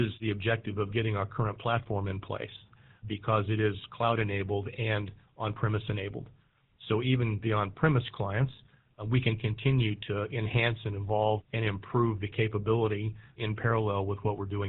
is the objective of getting our current platform in place because it is cloud enabled and on premise enabled. So even the on premise clients, uh, we can continue to enhance and evolve and improve the capability in parallel with what we're doing